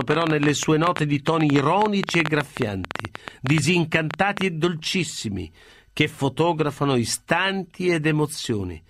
però nelle sue note di toni ironici e graffianti, disincantati e dolcissimi, che fotografano istanti ed emozioni,